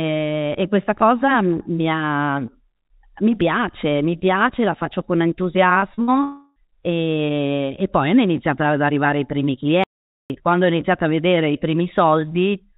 e, e questa cosa mi, ha, mi piace, mi piace, la faccio con entusiasmo e, e, poi hanno iniziato ad arrivare i primi clienti. Quando ho iniziato a vedere i primi soldi,